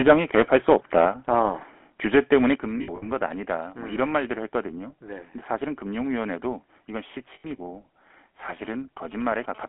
시장이 개입할 수 없다. 아. 규제 때문에 금리 오른 것 아니다. 뭐 음. 이런 말들을 했거든요. 네. 근데 사실은 금융위원회도 이건 시침이고 사실은 거짓말에